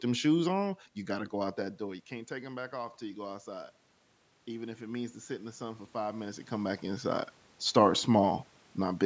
them shoes on, you gotta go out that door. You can't take them back off till you go outside. Even if it means to sit in the sun for five minutes and come back inside. Start small, not